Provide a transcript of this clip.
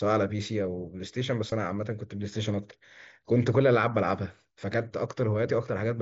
سواء على بي سي او بلاي ستيشن بس انا عامة كنت بلاي ستيشن اكتر كنت كل الالعاب بلعبها فكانت اكتر هواياتي واكتر حاجات